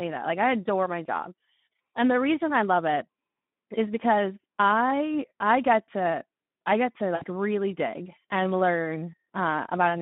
that. Like I adore my job, and the reason I love it is because I I get to I get to like really dig and learn uh, about an